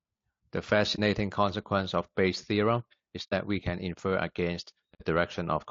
The fascinating consequence of Bayes' theorem is that we can infer against direction of